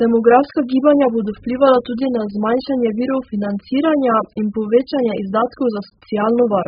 Demografska gibanja bodo vplivala tudi na zmanjšanje virov financiranja in povečanje izdatkov za socialno